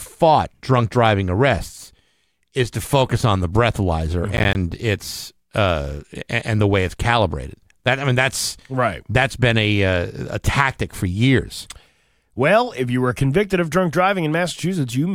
fought drunk driving arrests is to focus on the breathalyzer mm-hmm. and its uh, and the way it's calibrated. That I mean, that's right. That's been a uh, a tactic for years. Well, if you were convicted of drunk driving in Massachusetts, you